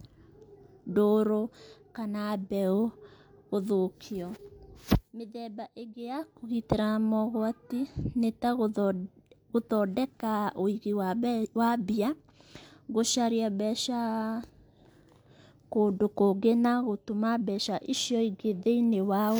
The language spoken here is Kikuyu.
mbũrũ kana mbeũ gũthũkio. Mĩthemba ĩngĩ ya kũgitĩra mogwati nĩ ta gũthondeka wĩigĩ wa mbia, gũcaria mbeca kũndũ kũngĩ na gũtũma mbeca icio ingĩ thĩiniĩ wa